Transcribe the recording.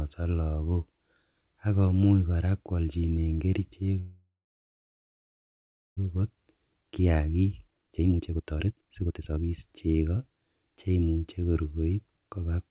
lokok, akomuuch kora kwalchinen kerichek chebo kiakik cheimuche kotoret sikotesokis chekoo cheimuche kor koib